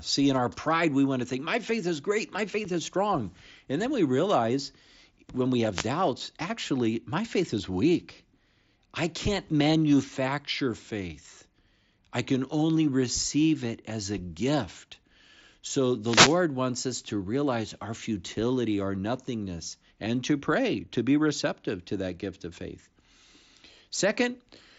See, in our pride, we want to think, my faith is great, my faith is strong. And then we realize when we have doubts, actually, my faith is weak. I can't manufacture faith, I can only receive it as a gift. So the Lord wants us to realize our futility, our nothingness, and to pray, to be receptive to that gift of faith. Second,